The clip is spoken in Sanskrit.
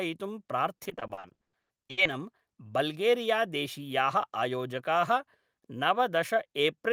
प्रार्थितवान्, एनं बल्गेरियादेशीयाः आयोजकाः नवदश एप्रिल्